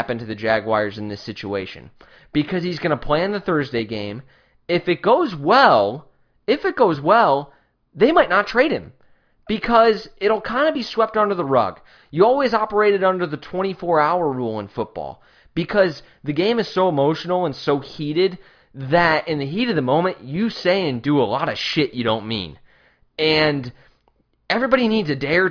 happened to the Jaguars in this situation because he's going to plan the Thursday game. If it goes well, if it goes well, they might not trade him because it'll kind of be swept under the rug. You always operated under the 24 hour rule in football because the game is so emotional and so heated that in the heat of the moment, you say and do a lot of shit you don't mean and everybody needs a day or